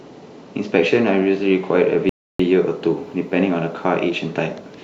inspections are usually required every year or two depending on A car's age and type